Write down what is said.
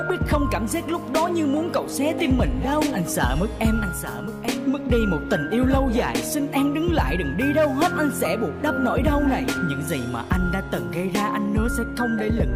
biết không cảm giác lúc đó như muốn cậu xé tim mình đâu anh sợ mất em anh sợ mất em mất đi một tình yêu lâu dài xin em đứng lại đừng đi đâu hết anh sẽ buộc đắp nỗi đau này những gì mà anh đã từng gây ra anh nữa sẽ không để lần